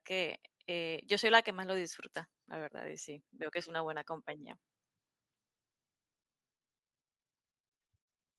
que eh, yo soy la que más lo disfruta, la verdad, y sí, veo que es una buena compañía.